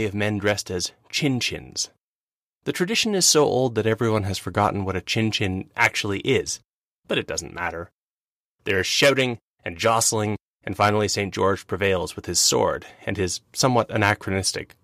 of men dressed as chin chins. The tradition is so old that everyone has forgotten what a chin chin actually is, but it doesn't matter. There is shouting and jostling and finally, St. George prevails with his sword and his somewhat anachronistic